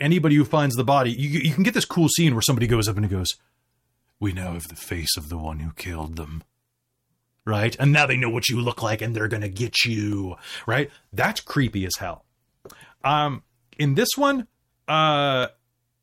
anybody who finds the body, you, you can get this cool scene where somebody goes up and goes, "We now have the face of the one who killed them." Right. And now they know what you look like and they're going to get you. Right. That's creepy as hell. Um, in this one, uh,